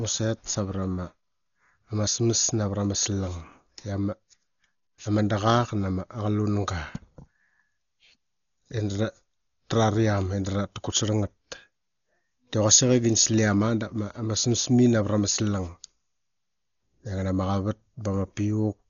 ngu set savra ma asmas navra maslang, i ama adaqa qan ama aqalunga. I daratrariam i dara kusari rangat de quasik i gangsa liama davama asmas mai navra maslang. Inga ama quvat bama apiuk,